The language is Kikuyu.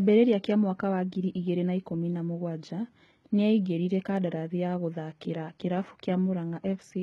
Kĩambĩrĩria kĩa mwaka wa ngiri ĩgĩrĩ na ikũmĩ na mugwaja, nĩ aĩngĩrire kandarathi ya gũthakĩra kĩrabu kĩa Muranga fc